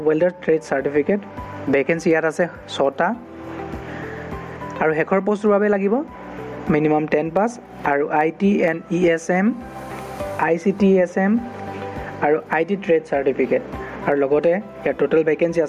welder trade certificate vacancy ইয়াত আছে ছটা আৰু শেষৰ পষ্টৰ বাবে লাগিব মিনিমাম টেন পাছ আৰু I T N E S M I C T S M আৰু আই টি ট্ৰেড চাৰ্টিফিকেট আৰু লগতে ইয়াৰ টোটেল ভেকেঞ্চি